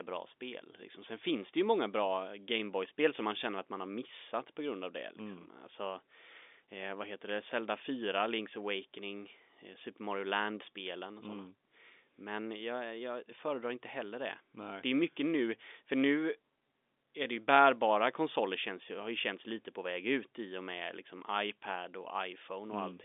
bra spel. Liksom. Sen finns det ju många bra Gameboy-spel som man känner att man har missat på grund av det. Liksom. Mm. Alltså, eh, vad heter det? Zelda 4, Link's Awakening, eh, Super Mario Land-spelen och sådana. Mm. Men jag, jag föredrar inte heller det. Nej. Det är mycket nu, för nu är det ju bärbara konsoler känns ju, har ju känts lite på väg ut i och med liksom iPad och iPhone och mm.